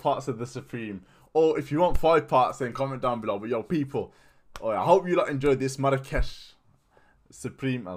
parts of the Supreme. Or if you want five parts, then comment down below. But yo, people, oh, I hope you like enjoyed this Marracash Supreme